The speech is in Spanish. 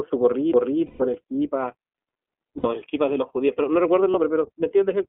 su gorrito, con el kipa. No, el kipa es de los judíos, pero no recuerdo el nombre, pero me entiendes el